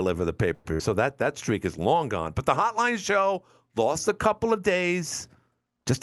deliver the papers. So that, that streak is long gone. But the Hotline Show lost a couple of days, just